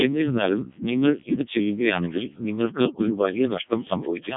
എന്നിരുന്നാലും, നിങ്ങൾ ഇത് ചെയ്യുകയാണെങ്കിൽ, നിങ്ങൾക്ക് ഒരു വലിയ നഷ്ടം സംഭവിക്കാം.